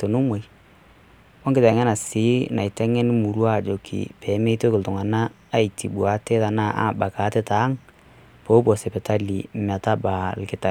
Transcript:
tenemoi, o wengiteng'ena sii emurua najokini peemeitoki iltung'anak aitubu ate tiang' peepuo sipitali metabaa ilkitarrini.